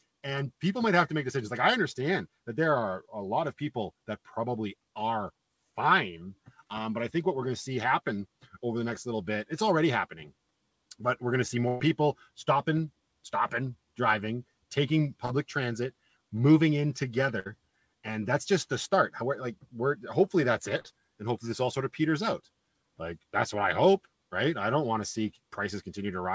and people might have to make decisions. Like I understand that there are a lot of people that probably are fine, um, but I think what we're going to see happen over the next little bit, it's already happening. But we're going to see more people stopping, stopping, driving, taking public transit, moving in together, and that's just the start. How like we're hopefully that's it, and hopefully this all sort of peters out. Like that's what I hope, right? I don't want to see prices continue to rise